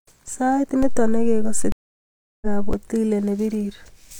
Sait nito negigase tyenwogikab otile nepirir